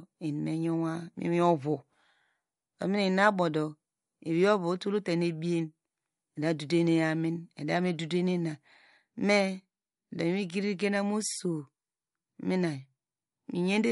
me yowa miwin ovu, do mina inunu abodo, ewei ovo etol tenu ebiye meda dodene amin, medo igiri ginam oso mina